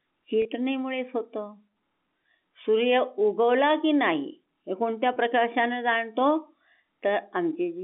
चेतनेमुळेच होतं सूर्य उगवला की नाही हे कोणत्या प्रकाशानं जाणतो तर आमची जी